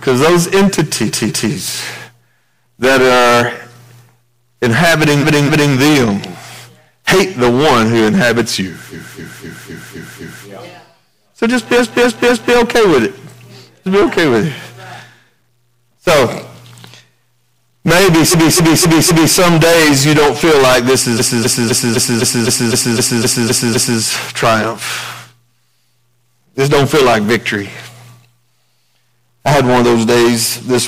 Because those entities that are inhabiting them hate the one who inhabits you. So just be okay with it. Just be okay with it. So maybe some days you don't feel like this is triumph. This don't feel like victory. I had one of those days this